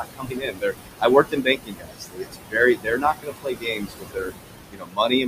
coming in. They're I worked in banking, guys. It's very they're not going to play games with their, you know, money and